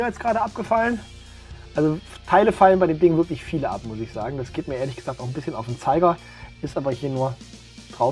jetzt gerade abgefallen. Also Teile fallen bei dem Ding wirklich viele ab, muss ich sagen. Das geht mir ehrlich gesagt auch ein bisschen auf den Zeiger. Ist aber hier nur